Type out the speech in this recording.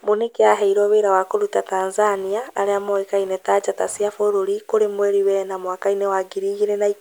Mũnike aheirwo wĩra wa kũruta Tanzania aria moĩkaine ta Njata cia Bururi kũrĩ mweri wena mwakainĩ wa ngiri igĩrĩ na